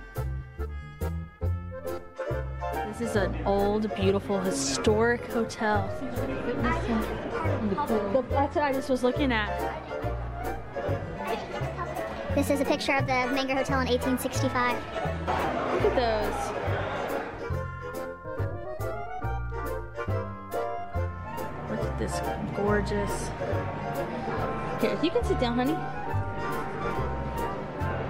This is an old, beautiful, historic hotel. That's what I just was looking at. This is a picture of the Menger Hotel in 1865. Look at those. this gorgeous. Here, you can sit down, honey.